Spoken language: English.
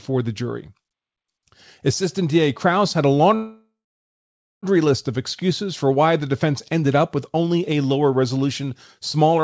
before the jury. Assistant DA Kraus had a laundry list of excuses for why the defense ended up with only a lower resolution, smaller